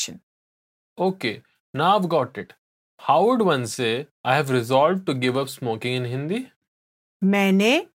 Okay, now I've got it. How would one say, I have resolved to give up smoking in Hindi? मैंने